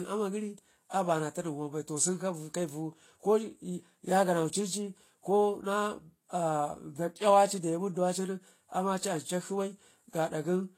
amma gəri abanata nen, wambai to sen kavu ko yagan aucinci kona dak yawaci munduci nen amma ci ancakshi bai